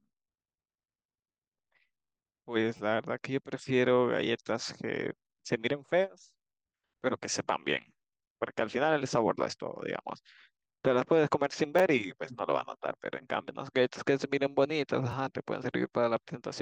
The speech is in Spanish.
Pues la verdad que yo prefiero galletas que se miren feas, pero que sepan bien. Porque al final el sabor lo es todo, digamos. Te las puedes comer sin ver y pues no lo van a notar. Pero en cambio, las galletas que se miren bonitas, ajá, te pueden servir para la presentación,